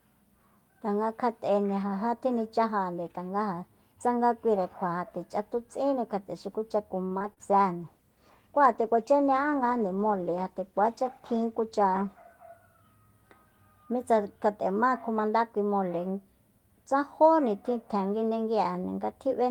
tanga kjat'ende ja já tjinichajande tanga ja tsanga kuira kjua ja nde ch'atuts'íni kja'te xukucha kumá tsénde kú ja nde kuacha ña'ánngajande mole ja nde kuacha tjin kucha mitsa kjat'ema kjumandá kui moleji tsa jó nitjin tjen nga ngindengui'e nga tjib'endá